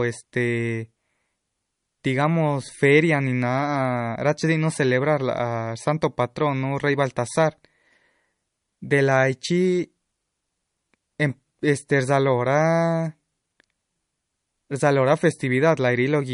este digamos feria nin náha rachidihinuh celebrar laha santo patrohonuh rey baltazar, de láhayichxi em este rdzaholorah rdzahalorah festividad lahayih ri lóho